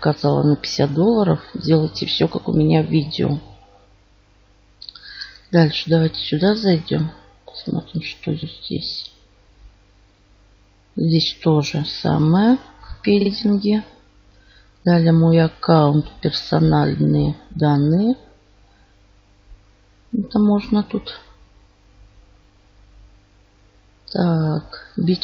показала, на 50 долларов. Делайте все, как у меня в видео. Дальше давайте сюда зайдем. Посмотрим, что здесь. Здесь тоже самое в пединге. Далее мой аккаунт, персональные данные. Это можно тут так,